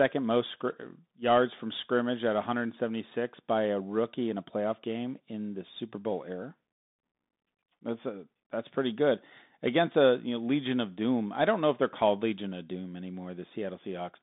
second most scr- yards from scrimmage at 176 by a rookie in a playoff game in the Super Bowl era. That's a that's pretty good against a you know Legion of Doom. I don't know if they're called Legion of Doom anymore. The Seattle Seahawks